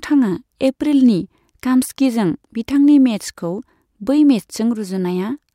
नोंथाङा एप्रिलनि कामस्कीजों बिथांनि मेचखौ बै मेचजों रुजुजाया